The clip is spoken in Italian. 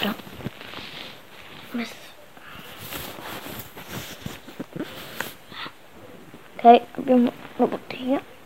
fra. Ok, abbiamo la bottiglia.